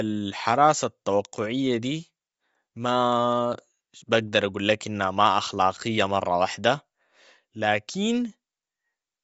الحراسة التوقعية دي ما بقدر اقول ليك انها ما اخلاقية مرة واحدة، لكن